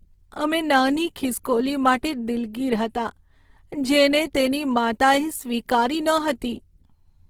અમે નાની ખિસકોલી માટે દિલગીર હતા, જેને તેની માતાએ સ્વીકારી ન હતી.